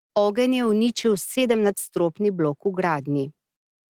Ogenj je uničil sedemnadstropni blok v gradnji.